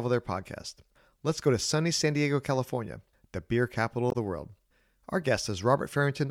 There podcast. Let's go to sunny San Diego, California, the beer capital of the world. Our guest is Robert Farrington